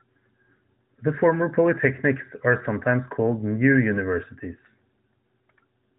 The former polytechnics are sometimes called new universities.